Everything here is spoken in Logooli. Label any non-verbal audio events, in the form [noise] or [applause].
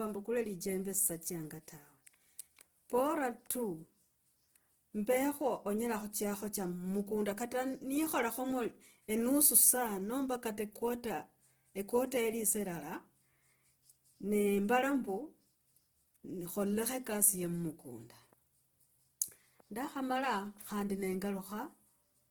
mbukula lichembe sachanga tawe. Bora tu mbekho onyela khuchakho cha mukunda kata nikholakho enusu saa nomba kata [hesitation] quarter, quarter ya lisaa lilala, nembala mbu kholekho ekasi ya mukunda. Ndakhamala khandi nengalukha